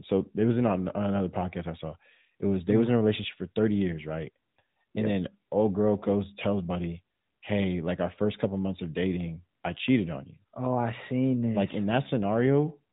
So it was in on, on another podcast I saw. It was they was mm-hmm. in a relationship for thirty years, right? And yep. then old girl goes tells buddy, hey, like our first couple months of dating, I cheated on you. Oh, I seen this. Like in that scenario,